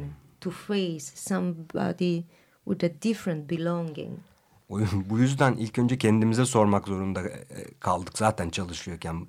to face somebody with a different belonging? Bu yüzden ilk önce kendimize sormak zorunda e, kaldık zaten çalışıyorken.